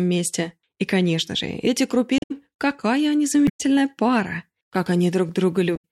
месте. И, конечно же, эти крупицы тем, какая они замечательная пара, как они друг друга